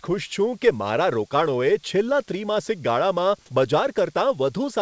ખુશ છું કે મારા રોકાણોએ છેલ્લા ત્રિમાસિક ગાળામાં બજાર કરતાં વધુ